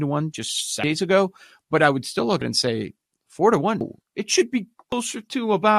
to 1 just seven days ago. But I would still look it and say four to one. No, it should be closer to about